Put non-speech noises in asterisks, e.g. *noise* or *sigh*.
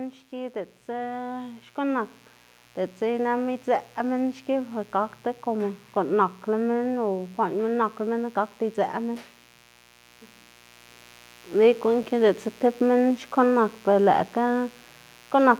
xki diꞌltsa xkuꞌn nak, diꞌltsa ineꞌma idzëꞌ minn xki ber gakdo komo guꞌn nakla minn o kwaꞌn nakla minnu gakda idzëꞌ minn. *noise* nli guꞌn ki diꞌltsa tib minn xkuꞌn nak ber lëꞌkga xkuꞌn nak